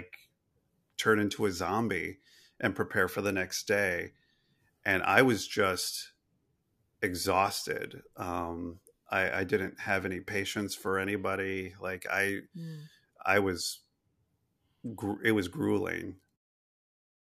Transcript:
like turn into a zombie and prepare for the next day. And I was just exhausted. Um, I, I, didn't have any patience for anybody. Like I, mm. I was, gr- it was grueling. Um,